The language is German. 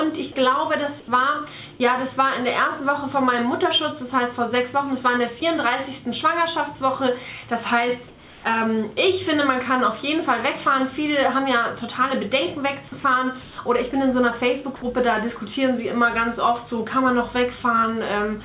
Und ich glaube, das war, ja, das war in der ersten Woche von meinem Mutterschutz. Das heißt vor sechs Wochen. Das war in der 34. Schwangerschaftswoche. Das heißt, ähm, ich finde, man kann auf jeden Fall wegfahren. Viele haben ja totale Bedenken wegzufahren. Oder ich bin in so einer Facebook-Gruppe, da diskutieren sie immer ganz oft so, kann man noch wegfahren, ähm,